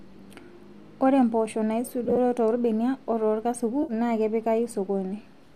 Ore mpoosho naisudoro toorbenia oo toorkasukun naa kepikayu sokoni